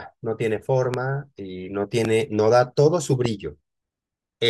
no tiene forma y no tiene, no da todo su brillo.